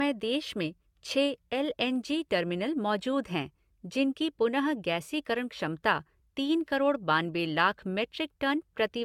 देश में छः एल एन जी टर्मिनल मौजूद हैं जिनकी पुनःगैसीकरण क्षमता तीन करोड़ बानबे लाख मेट्रिक टन